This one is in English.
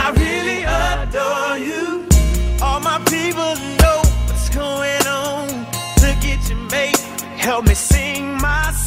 I really adore you. All my people know what's going on. Look at you, mate. Help me sing my